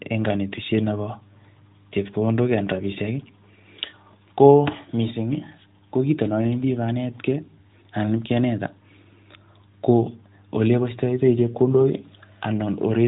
en konetishet nepo chepkondok anan rapisheki ko misingi kito nowendi ipanetke anan pakinetan ko ole bostoitoi chepkondoki anan